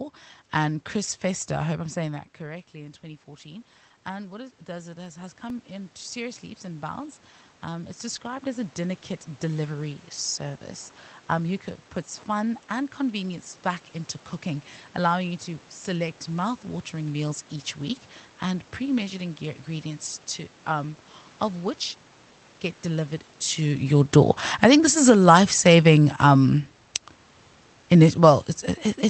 and Chris Fester. I hope I'm saying that correctly in 2014. And what it does, it has, has come in serious leaps and bounds. Um, it's described as a dinner kit delivery service. Um, could puts fun and convenience back into cooking, allowing you to select mouth-watering meals each week and pre-measured ingredients to um, of which get delivered to your door. I think this is a life-saving. Um, in well, it's, it's,